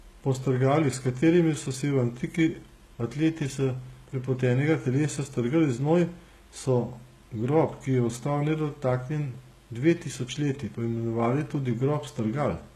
Po strgalih, s katerimi so si v antiki atleti s prepotenega telesa strgali znoj, so grob, ki je ostal nedotaknjen dve tisočletji, poimenovali tudi grob strgal.